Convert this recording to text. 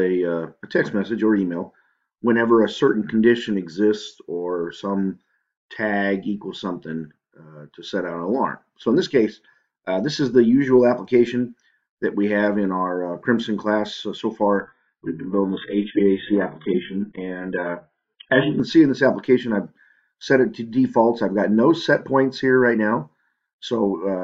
a, uh, a, text message or email whenever a certain condition exists or some tag equals something uh, to set out an alarm. So in this case, uh, this is the usual application that we have in our uh, Crimson class. So, so, far, we've been building this HVAC application. And as you can see in this application, I've set it to defaults. I've got no set points here right now. So